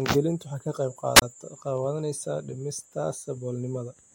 Diiwaangelintu waxay ka qayb qaadanaysaa dhimista saboolnimada.